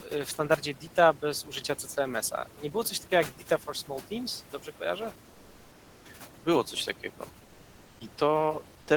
w standardzie DITA bez użycia CCMS-a. Nie było coś takiego jak DITA for Small Teams? Dobrze kojarzę? Było coś takiego. I to też